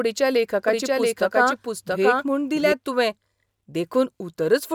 आवडीच्या लेखकाची पुस्तकां भेट म्हूण दिल्यांत तुवें. देखून उतरच